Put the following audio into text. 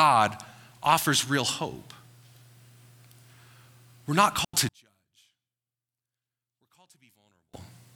God offers real hope. We're not called to judge, we're called to be vulnerable.